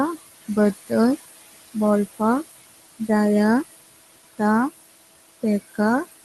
बद्दल बोलपाक जाया त तेका